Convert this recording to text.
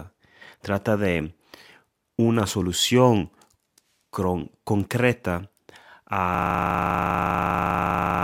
trata de una solución concreta a